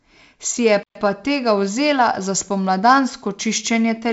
Si je pa tega vzela za spomladansko čiščenje